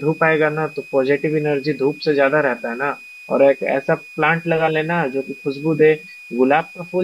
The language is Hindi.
धूप आएगा ना तो पॉजिटिव एनर्जी धूप से ज्यादा रहता है ना और एक ऐसा प्लांट लगा लेना जो कि खुशबू दे गुलाब का फूल